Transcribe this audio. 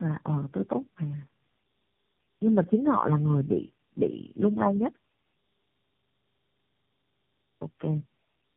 là ờ tôi tốt mà nhưng mà chính họ là người bị bị lung lay nhất ok